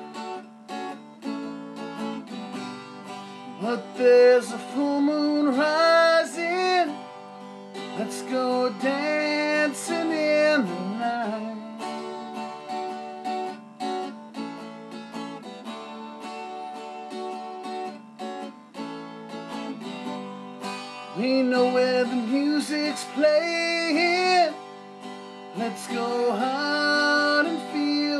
But there's a full moon rising. Let's go dancing in the night. We know where the music's playing. Let's go hard and feel